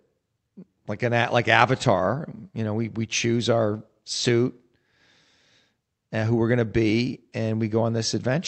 like an like Avatar. You know, we we choose our suit and eh, who we're going to be, and we go on this adventure.